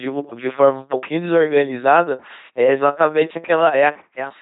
de, vo- de forma um pouquinho desorganizada, é exatamente aquela é a, é a